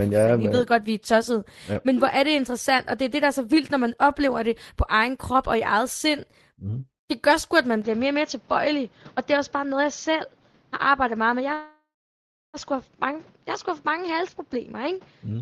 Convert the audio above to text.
Men jeg, vi ved godt, vi er tossede. Ja. Men hvor er det interessant, og det er det, der er så vildt, når man oplever det på egen krop og i eget sind. Mm. Det gør sgu, at man bliver mere og mere tilbøjelig, og det er også bare noget, jeg selv har arbejdet meget med. Jeg har sgu haft mange, jeg har sgu haft mange halsproblemer, ikke? Mm. Øhm,